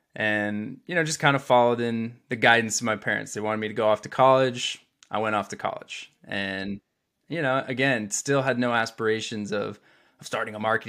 and you know just kind of followed in the guidance of my parents they wanted me to go off to college i went off to college and you know again still had no aspirations of, of starting a marketing